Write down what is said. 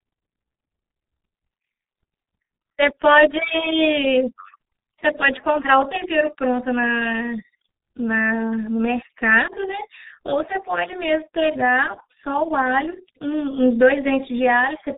Você pode, você pode comprar o tempero pronto na, na, no mercado, né? Ou você pode mesmo pegar só o alho, um- uns dois dentes de alho, você